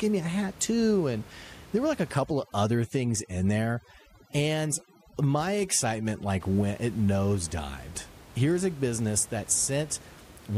gave me a hat too!" And there were like a couple of other things in there, and my excitement like went it nosedived. Here's a business that sent